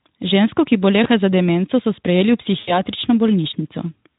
Žensko, ki boleha za demenco, so sprejeli v psihiatrično bolnišnico.